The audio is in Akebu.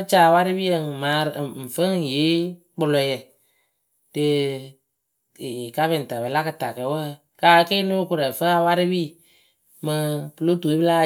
ca awarɨpiyǝ ŋ maarɨ ŋ fɨ ŋ yee kpɨlɔyǝ rɨ kapɩtapǝ la kɨtakǝ wǝǝ kaa ke nóo koru ǝ fɨ awarɨpiyǝ mɨ pɨlo tuwe pɨ láa